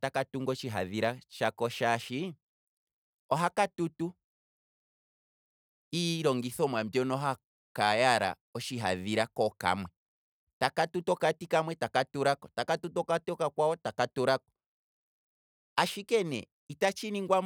taka tungu otshihadhila tshako shaashi, ohaka tutu iilongithomwa mbyono haka yala iihadhila kookamwe, taka tutu okati kamwe taka tulako, taka tutu okati oka kwawo, taka tulako, ashike ne, itatshi ningwa